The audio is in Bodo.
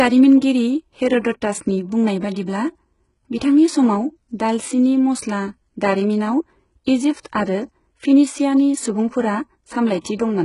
जारिमिनगिरि हेर'ड'टासनि बुंनाय बायदिब्ला बिथांनि समाव दालसिनि मस्ला दारिमिनाव इजिप्ट आरो फिनिशियानि सुबुंफोरा सामलायथि दंमोन।